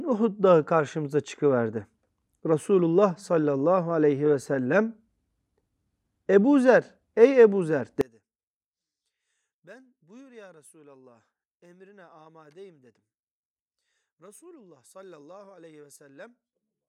Uhud dağı karşımıza çıkıverdi. Resulullah sallallahu aleyhi ve sellem Ebu Zer, ey Ebu Zer dedi. Ben buyur ya Resulallah emrine amadeyim dedim. Resulullah sallallahu aleyhi ve sellem